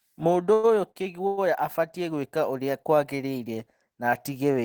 Mũndũ ũyũ kĩguoya afatiĩ gwĩka ũrĩa kwagĩrĩire na atige